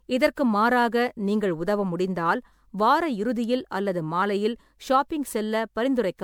இதற்கு மாறாக, நீங்கள் உதவ முடிந்தால் வார இறுதியில் அல்லது மாலையில் ஷாப்பிங் செல்ல